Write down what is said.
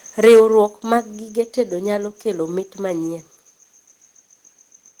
Riurwok mag gige tedo nyalo kelo mit manyien